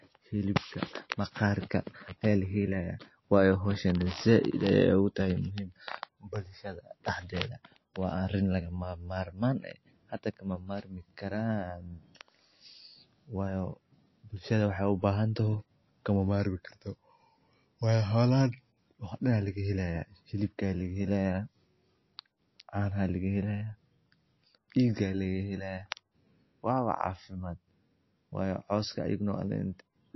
kilbka maqaarka ay ligi hiileyeen. Way hoos u dhinteen inay u tahay muhim bulshada taabjela waa rin lagama maarmaan. Xata kama maarmi karaan? Way bulshada waxay u baahan toho kama maarmi karto. Waa xoolo oo dhacda laga helayaa shiliga laga helayaa aan haligi helayaa biigga laga helayaa. Waa wac afimaad? Way u oos ka ignoorin